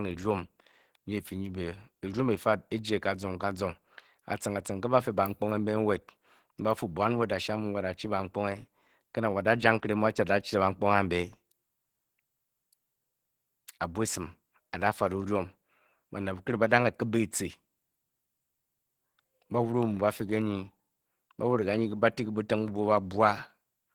ke dum ne fal he je kazan kazong bian twed ba chi baba chi ban phoreh and be ba pousem ba ral pelo odium ba ned ba bel ba wa